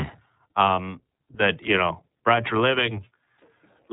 um, that, you know, Brad Treliving looks